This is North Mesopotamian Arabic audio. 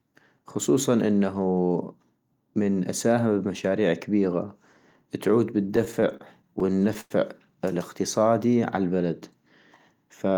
، خصوصا أنه عدساهم بمشاريع كبيغة ، تعود بالدفع والنفع الاقتصادي عالبلد،